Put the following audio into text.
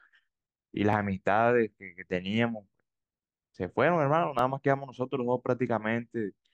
y las amistades que, que teníamos se fueron, hermano. Nada más quedamos nosotros los dos prácticamente